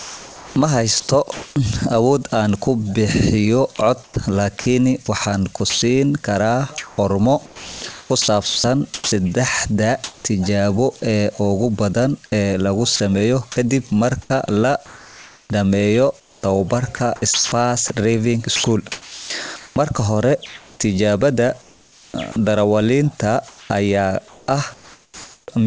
Ma haysto awood aan ku bixiyo cod, laakiin waxaan ku siin karaa qormo ku saabsan saddexda tijaabo ee ugu badan ee la sameeyo ka dib marka la dhameeyo tababarka Spurs Driving School. Marka hore, tijaabada darawalnimada ayaa ah